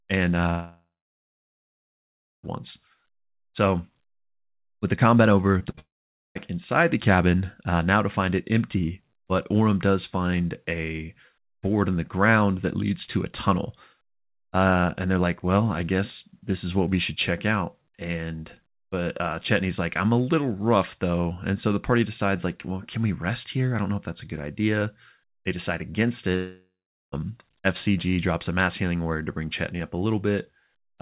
and uh, once. So, with the combat over, the party back inside the cabin, uh, now to find it empty. But Orym does find a board in the ground that leads to a tunnel. Uh, and they're like, well, I guess this is what we should check out. And but uh, Chetney's like, I'm a little rough though, and so the party decides like, well, can we rest here? I don't know if that's a good idea. They decide against it. Um, FCG drops a mass healing word to bring Chetney up a little bit, uh,